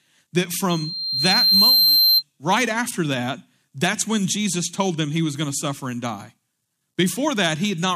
that from that moment, right after that, that's when Jesus told them he was going to suffer and die. Before that, he had not